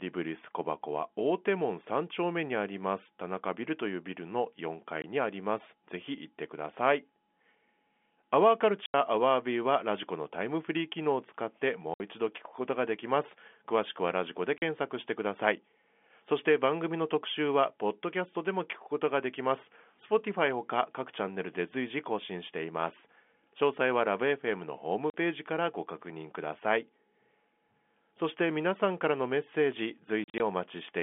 リブリス小箱は大手門3丁目にあります田中ビルというビルの4階にありますぜひ行ってくださいアワーカルチャーアワービーはラジコのタイムフリー機能を使ってもう一度聞くことができます詳しくはラジコで検索してくださいそして番組の特集は、ポッドキャストでも聞くことができます。Spotify ほか各チャンネルで随時更新しています。詳細はラブ f m のホームページからご確認ください。そして皆さんからのメッセージ、随時お待ちして